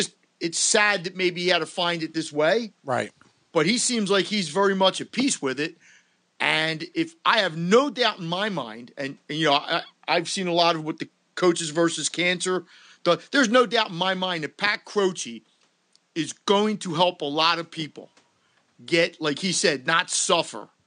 it's sad that maybe he had to find it this way. Right. But he seems like he's very much at peace with it. And if I have no doubt in my mind, and, and you know, I, have seen a lot of what the coaches versus cancer. The, there's no doubt in my mind that Pat Croce is going to help a lot of people get, like he said, not suffer.